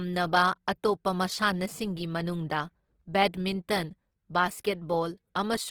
ꯄꯥꯝꯅꯕ ꯑꯇꯣꯞꯄ ꯃꯁꯥꯟꯅꯁꯤꯡꯒꯤ ꯃꯅꯨꯡꯗ ꯕꯦꯗꯃꯤꯟꯇꯟ, ꯕꯥꯁꯀꯦꯠꯕꯣꯜ ꯑꯃꯁꯨꯡ